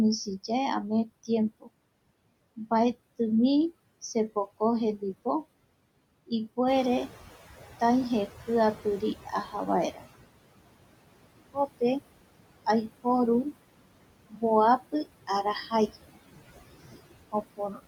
misiyae amee tiempo mbatimi sepokoje ndipo, ipuere taï jekiapiri aja jokpe aiporu mboapi arajai